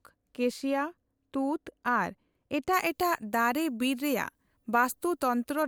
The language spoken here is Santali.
ᱠᱮᱥᱤᱭᱟ, ᱛᱩᱸᱛ ᱟᱨ ᱮᱴᱟᱜ ᱮᱴᱟᱜ ᱫᱟᱨᱮ ᱵᱤᱨ ᱨᱮᱭᱟᱜ ᱵᱟᱥᱛᱩᱛᱚᱱᱛᱨᱚ